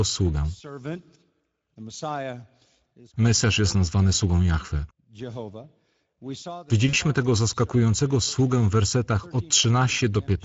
sługę. Mesjasz jest nazwany sługą Jahwe. Widzieliśmy tego zaskakującego sługę w wersetach od 13 do